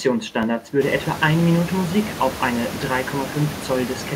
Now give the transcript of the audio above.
Kompressionsstandards würde etwa eine Minute Musik auf eine drei Komma fünf Zoll-Diskette